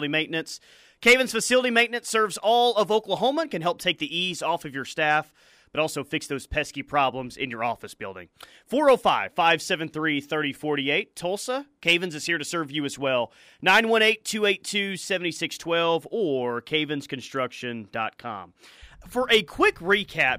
maintenance. Cavens Facility Maintenance serves all of Oklahoma and can help take the ease off of your staff but also fix those pesky problems in your office building. 405 573 3048. Tulsa, Cavens is here to serve you as well. 918 282 7612 or cavensconstruction.com. For a quick recap,